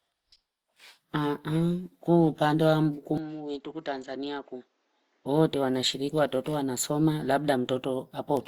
Kuu pandwa mkumu, tuku Tanzania kuu. Oto wanashirikwa, totu wanasoma, labda mtoto hapotu